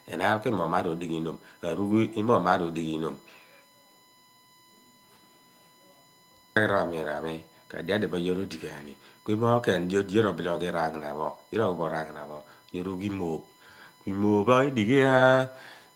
enaan ku imoogh iyaar odighinom arughu imoogh yaar odighinoom ami raami yoor odighaani imoogh keeni dio di yoor obile oghi raaghaana pho yoor oghi bo raghanapho yoor ughi imooph imooph pho edigh